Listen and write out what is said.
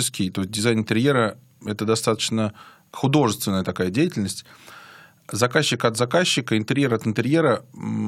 то дизайн интерьера это достаточно художественная такая деятельность, заказчик от заказчика, интерьер от интерьера м,